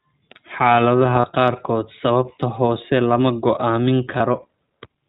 Xaaladaha qaarkood sababta hoose lama go'aamin karo.